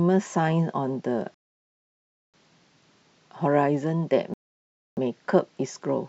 ominous signs on the horizon that may curb its growth